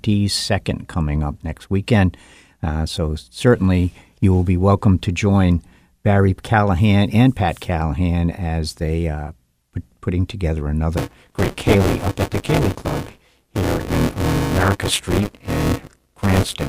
22nd, coming up next weekend. Uh, so certainly you will be welcome to join Barry Callahan and Pat Callahan as they uh, putting together another great Ceili up at the Ceili Club here in on America Street in Cranston.